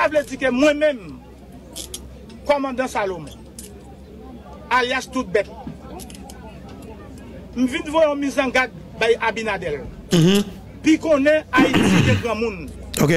vle di ke mwen mèm, komandan Salomo, alias tout bèt. M vin vò yon mizan gade bay Abinadel. Mhm. Pi konen, a yi di gen kran moun. Ok.